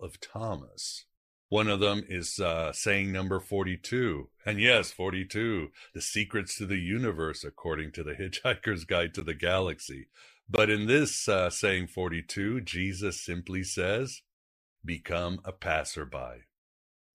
of Thomas. One of them is uh, saying number 42. And yes, 42, the secrets to the universe, according to the Hitchhiker's Guide to the Galaxy. But in this uh, saying 42, Jesus simply says, Become a passerby.